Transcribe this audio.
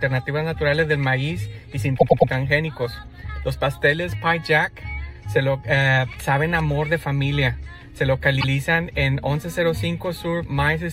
alternativas naturales del maíz y sin transgénicos. Los pasteles Pie Jack se lo, eh, saben amor de familia. Se localizan en 1105 Sur Mice